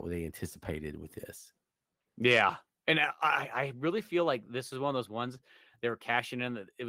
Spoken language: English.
they anticipated with this. Yeah. And I, I really feel like this is one of those ones they were cashing in that it